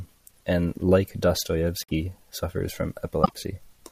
and, like Dostoyevsky, suffers from epilepsy.